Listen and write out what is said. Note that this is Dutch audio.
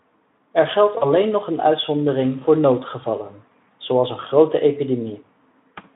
Er geldt alleen nog een uitzondering voor noodgevallen, zoals een grote epidemie.